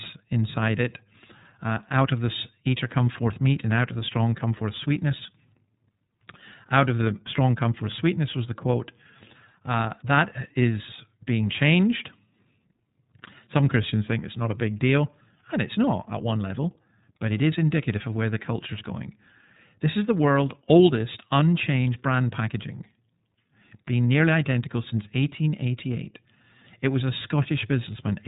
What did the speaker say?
inside it, uh, out of the eater come forth meat and out of the strong come forth sweetness. Out of the strong come forth sweetness was the quote. Uh, that is being changed. Some Christians think it's not a big deal. And it's not at one level, but it is indicative of where the culture's going. This is the world's oldest unchanged brand packaging, being nearly identical since 1888. It was a Scottish businessman,